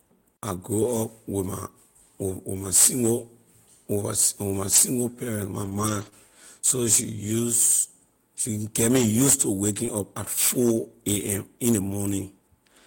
I grow up with my with with my single with a with my single parent my ma so she use she get me use to waking up at four am in ley morning